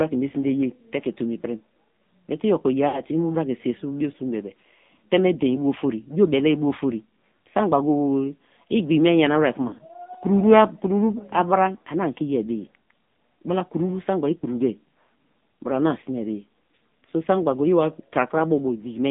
bra ke mie sme yim. tomi prim but i okun ye-a te i mu bru ke siwa suku bio siom bebe teme dein ibu ofori. biobele ibu ofori. sak memgba go-go-e igbiki me nyana wer kuma kruru a bra ana ke i ye be ye gbala kruru sak memgba i kruru a bia ana sme bei. So saki memgba o ye wa krakra bra bo igbiki me